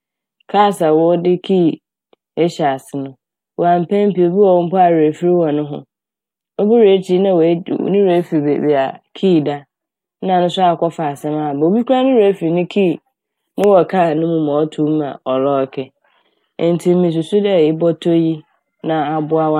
"Cars" a wɔde kii ehyɛ ase no waa mpɛn pii no obi wɔ hɔ awerɛfir wɔ no ho obowie ekyir no na oedu- ne werɛ efir beebi a kii da na no so akɔfa asɛm aba. Obi mpo no werɛfir ne kii wɔ kar no mu ma ɔtom ma ɔlɔɔke ntsi musu dɛ ebɔtɔ iyi na ɔbɔboa